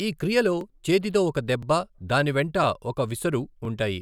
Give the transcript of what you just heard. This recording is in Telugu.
ఈ క్రియలో చేతితో ఒక దెబ్బ, దాని వెంట ఒక విసరు ఉంటాయి.